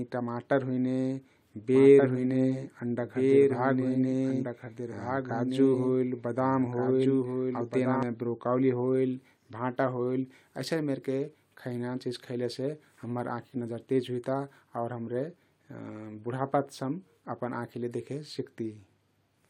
टमाटर हुइने, बेर हुइने अन्डक हरदेर भाग हुइने, काजु होइल, बादाम होइलआउ तेनामे ब्रोकाउली होइल, भाँटा होइल अइसन मेरके खैना चिझ खैलेसे हम्मर आँखिक नजर तेज हुइता आउर हमरे बुढापा सम अपन आँखिले देखे सिक्ती ।